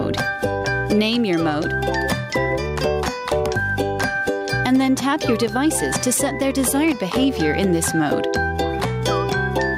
Name your mode, and then tap your devices to set their desired behavior in this mode.